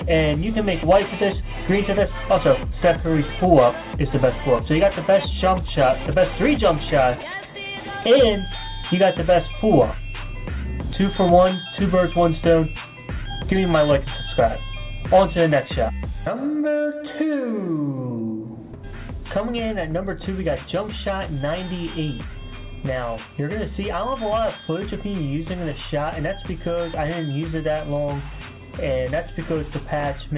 And you can make whites of this, greens of this. Also, Steph Curry's pull-up is the best pull-up. So you got the best jump shot, the best three jump shots and you got the best pool. Two for one, two birds, one stone. Give me my like and subscribe. On to the next shot. Number two. Coming in at number two, we got Jump Shot 98. Now, you're going to see I don't have a lot of footage of me using this shot, and that's because I didn't use it that long and that's because the patch